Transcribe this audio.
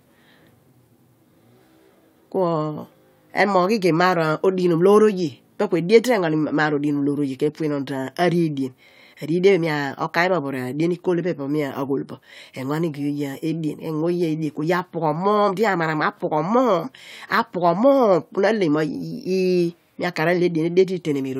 ku emogh igey maar odighi num loor oye epe ku edien di regno ghan maar odighinum loor epu inon odoh ariidien okaany pho phon pho re dien ikoli ipe mo aghol bo regno igey oye edien oye apughol mum di amanam apughol mum apughol mum ku na legheri mo eeh mi akaar aleh edien di ilen imi